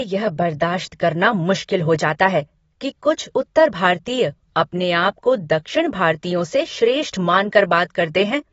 यह बर्दाश्त करना मुश्किल हो जाता है कि कुछ उत्तर भारतीय अपने आप को दक्षिण भारतीयों से श्रेष्ठ मान कर बात करते हैं